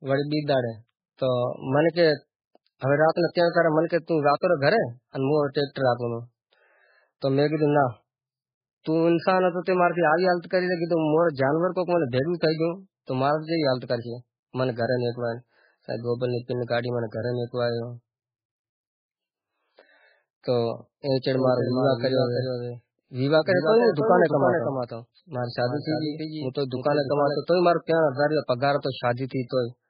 نمونے زیووکر صاف کرے پسے آپاں نیں باریوں ٹھاوونڑوں سے، باریوں ٹھائو یا دیکا ٹھائو دیکا ماتھے واوو ودھ میں ودھ ای تمارو بیز مہینو یا چالیہہ ڈینہں دنگ تھے ٹیہہ چالیہہ ڈینہاں رے اندر جیووکر تمارو بﷺر رو بیج تیار تھائے زاشے، پسے تیار تیار تھیا جیوا تمیں،